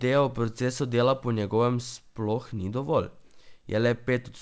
ideja v procesu dela po njegovem sploh ni dovolj, je le pet